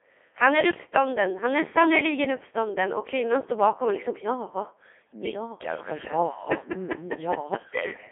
Han är uppstånden, han är sannerligen uppstånden och kvinnan står bakom och liksom ja. Nickar ja. och ja, mm, ja.